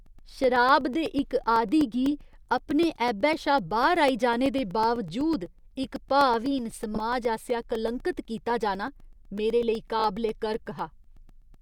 शराब दे इक आदी गी अपने ऐबै शा बाह्‌र आई जाने दे बावजूद इक भावहीन समाज आसेआ कलंकत कीता जाना मेरे लेई काबले करक हा।